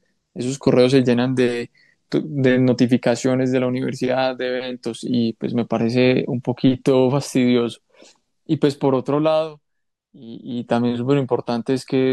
Esos correos se llenan de, tu- de notificaciones de la universidad, de eventos, y pues me parece un poquito fastidioso. Y pues por otro lado, y, y también súper importante, es que